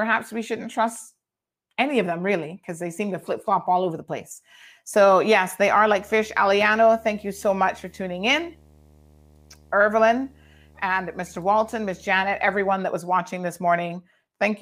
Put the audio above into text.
perhaps we shouldn't trust any of them really, because they seem to flip flop all over the place. So, yes, they are like fish. Aliano, thank you so much for tuning in. Irvelin and Mr. Walton, Miss Janet, everyone that was watching this morning, thank